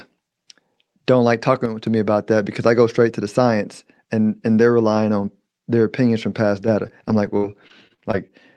don't like talking to me about that because I go straight to the science and and they're relying on their opinions from past data. I'm like, well, like